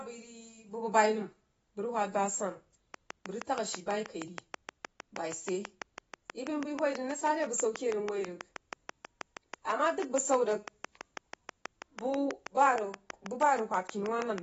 bəí wuí bubəj bai nəm bəg rig whad bəg a sannu bəg rig tag ashii bai kai re? Bai sid yai yi bəi whoi rig mrig sah deh busau keh rig nwoi rig amah dəg busau rig buh bah a rig bubal ah rig whad kini wah nanbai